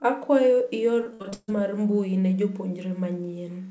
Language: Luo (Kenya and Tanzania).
Akwayo ior ote mar mbui ne jopuonjre manyien.